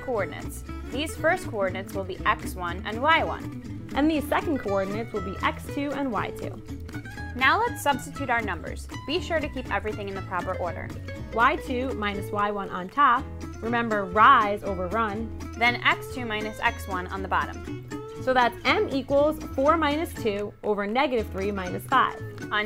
coordinates. These first coordinates will be x1 and y1. And these second coordinates will be x2 and y2. Now let's substitute our numbers. Be sure to keep everything in the proper order. y2 minus y1 on top. Remember, rise over run. Then x2 minus x1 on the bottom. So that's m equals 4 minus 2 over negative 3 minus 5. On